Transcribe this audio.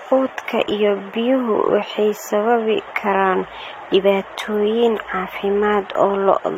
quudka iyo biyuhu waxay sababi karaan dhibaatooyin caafimaad oo lo'da.